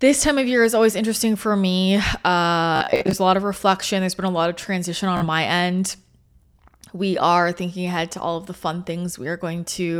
this time of year is always interesting for me. Uh, there's a lot of reflection, there's been a lot of transition on my end. We are thinking ahead to all of the fun things we are going to